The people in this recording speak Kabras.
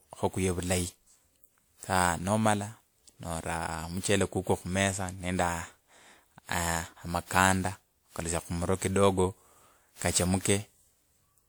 khokuye vulayi saa nomala nora muchele kukwo khumesa nende aa aa amakanda akalusya khumururo kidogo nkachemke